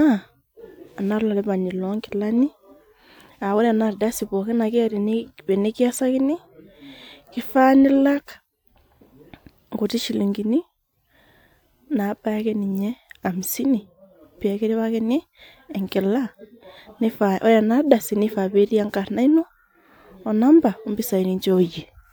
naa, enolaripani lonkilani, ah ore enardasi pookin akeeta enikiasakini, kifaa nilak nkuti shilinkini, nabaya akeninye amisini pekiripalini enkila, ore enardasi nifaa petii enkarna ino, onamba o mpisai ninchooyie.